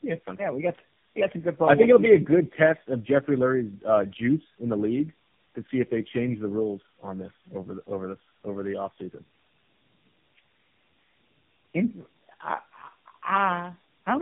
Yeah, Yeah, we got we got some good Bo I think Wolf it'll be a there. good test of Jeffrey Lurie's uh, juice in the league to see if they change the rules on this hmm. over the over this over the offseason. In I, I, I don't know